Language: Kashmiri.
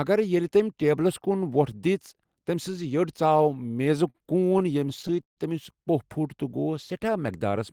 مگر، ییٚلہِ تٔمہِ ٹیبلس کُن وۄٹھ دِژ، تٔمہِ سٕنٛزِ یڈ ژآو میزٗك كوٗن ییٚمہِ سۭتۍ تٔمِس پوٚہ پھوٚٹ تہٕ گوس سٮ۪ٹھاہ مٮ۪قدارس